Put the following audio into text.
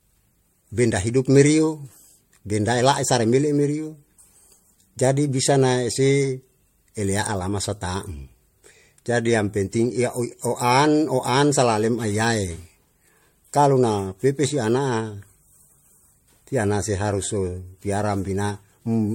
benda hidup merio benda ela'e sa re mele' merio, jadi bisa nae se ele'a a lama ta'm jadi yang penting ia oi o an o an salalem ahiae kalu na pepesi ana kiana se haruso piara mbina